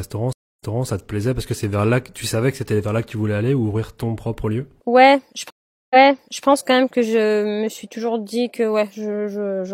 restaurant, ça te plaisait parce que c'est vers là que tu savais que c'était vers là que tu voulais aller ouvrir ton propre lieu Ouais, je pense quand même que je me suis toujours dit que ouais,